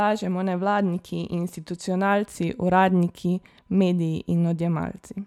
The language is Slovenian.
lažemo nevladniki, institucionalci, uradniki, mediji in odjemalci.